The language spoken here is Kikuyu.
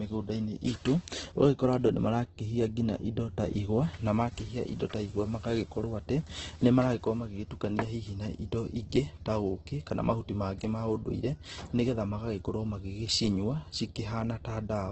mĩgũnda inĩ itũ ũgagĩkora andũ nĩ maragĩkorwo agĩkĩhiha indo ta igwa magakĩhiha indo ta igwa magagĩkorwo atĩ nĩ maragĩkorwo agĩgĩtũkania hĩhĩ na indo ingĩ ta ũkĩ kana mahũti mangĩ ma ũndũire nĩgetha magagĩkorwo magĩgĩcinyũa cĩkĩhana ta dawa